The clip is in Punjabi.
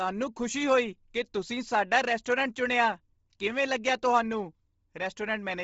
ਸਾਨੂੰ ਖੁਸ਼ੀ ਹੋਈ ਕਿ ਤੁਸੀਂ ਸਾਡਾ ਰੈਸਟੋਰੈਂਟ ਚੁਣਿਆ ਕਿਵੇਂ ਲੱਗਿਆ ਤੁਹਾਨੂੰ? Restaurant manager